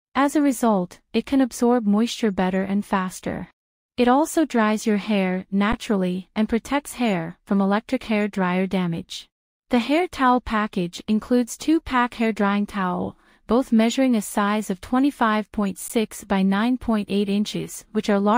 As a result, it can absorb moisture better and faster. It also dries your hair naturally and protects hair from electric hair dryer damage. The hair towel package includes two-pack hair drying towel, both measuring a size of 25.6 by 9.8 inches, which are large